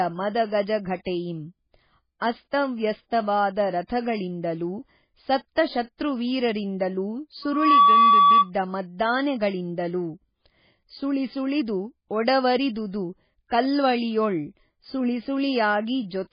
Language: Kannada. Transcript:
ಮದಗಜಘಟೆಯಿಂ ಅಸ್ತವ್ಯಸ್ತವಾದ ರಥಗಳಿಂದಲೂ ಸತ್ತ ಶತ್ರುವೀರರಿಂದಲೂ ಸುರುಳಿಗೊಂಡು ಬಿದ್ದ ಮದ್ದಾನೆಗಳಿಂದಲೂ ಸುೞಿಸುೞಿದು ಒಡವರಿದುದು ಕಲ್ವೞಿಯೊಳ್ ಸುಳಿಸುಳಿಯಾಗಿ